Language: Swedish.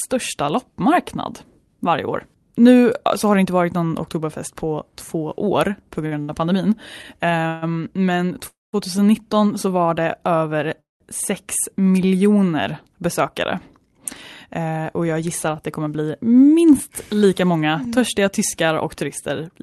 största loppmarknad varje år. Nu så har det inte varit någon oktoberfest på två år på grund av pandemin. Ehm, men 2019 så var det över 6 miljoner besökare. Eh, och jag gissar att det kommer bli minst lika många mm. törstiga tyskar och turister